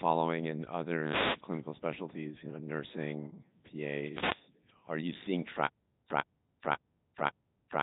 following in other clinical specialties, you know, nursing, PAs, are you seeing traction also